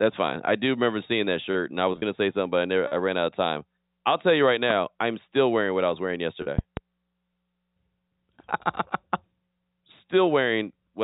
that's fine. I do remember seeing that shirt, and I was gonna say something, but I never. I ran out of time. I'll tell you right now. I'm still wearing what I was wearing yesterday. still wearing what